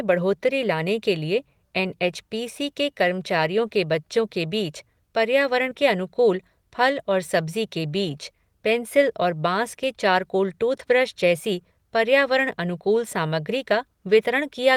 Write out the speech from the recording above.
बढ़ोतरी लाने के लिए एन एच पी सी के कर्मचारियों के बच्चों के बीच पर्यावरण के अनुकूल फल और सब्ज़ी के बीज, पेंसिल और बाँस के चारकोल टूथब्रश जैसी पर्यावरण अनुकूल सामग्री का वितरण किया